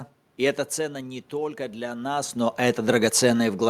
И это ценно не только для нас, но это драгоценное в